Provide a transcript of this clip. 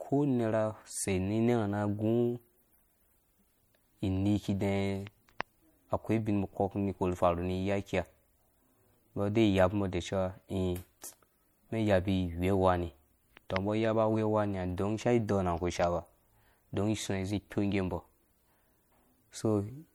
konerha sei ni nɛ nga ne gũ inu ki dɛɛ akwai ubinkpɔ nu ni korhu faru ni iya kiha mbɔ de yapu mbɔ de cewa mɛn yapi we uwani mbɔ ba wɛ weni ha no don ta ishaa idon ha ngɔ so